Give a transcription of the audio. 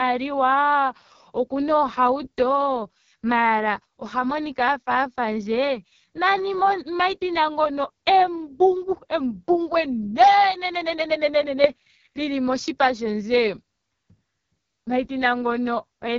iimaliwa. okuna ohauto. maara oha nonika afa a fandje. nani mo- martin ngono embungu embungu enenenenene lili moshipa shonzi. Martin ngono oye